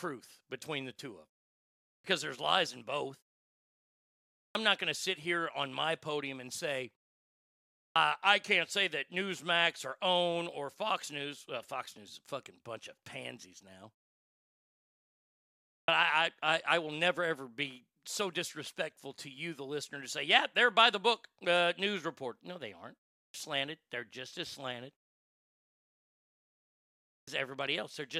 truth between the two of them? Because there's lies in both. I'm not going to sit here on my podium and say, uh, I can't say that Newsmax or OAN or Fox News, well, Fox News is a fucking bunch of pansies now. But I, I, I will never, ever be so disrespectful to you, the listener, to say, yeah, they're by the book uh, news report. No, they aren't. They're slanted. They're just as slanted as everybody else. There just